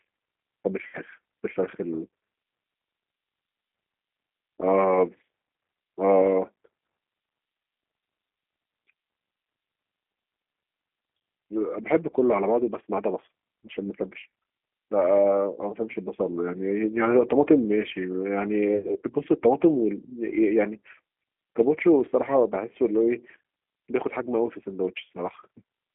بحب الفراخ الفراخ ال... آه آه بحب كله على بعضه بس ما عدا بصل عشان ما بحبش لا آه ما بحبش البصل يعني يعني طماطم ماشي يعني بص الطماطم وال... يعني كابوتشو الصراحة بحسه اللي هو ايه بياخد حجم قوي في السندوتش الصراحة